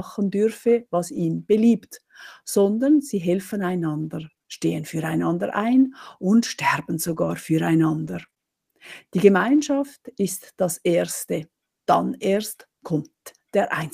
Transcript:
machen dürfe, was ihm beliebt, sondern sie helfen einander, stehen füreinander ein und sterben sogar füreinander. Die Gemeinschaft ist das Erste, dann erst kommt der